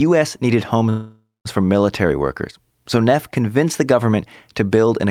U.S. needed homes for military workers. So Neff convinced the government to build an